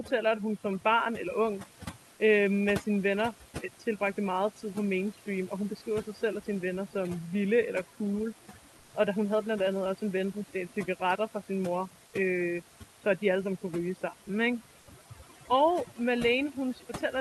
fortæller, at hun som barn eller ung øh, med sine venner øh, tilbragte meget tid på mainstream, og hun beskriver sig selv og sine venner som vilde eller cool. Og da hun havde blandt andet også en ven, som stjal cigaretter fra sin mor, øh, så at de alle sammen kunne ryge sammen, ikke? Og Malene, hun fortæller